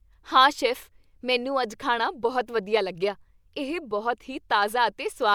ਹਾਂ, ਸ਼ੈੱਫ, ਮੈਨੂੰ ਅੱਜ ਖਾਣਾ ਬਹੁਤ ਵਧੀਆ ਲੱਗਿਆ। ਇਹ ਬਹੁਤ ਹੀ ਤਾਜ਼ਾ ਅਤੇ ਸੁਆਦ